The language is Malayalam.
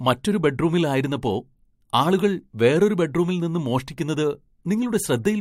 മറ്റൊരു ബെഡ്റൂമിൽ ആയിരുന്നപ്പോ ആളുകൾ വേറൊരു ബെഡ്റൂമിൽ നിന്ന് മോഷ്ടിക്കുന്നത് നിങ്ങളുടെ ശ്രദ്ധയിൽ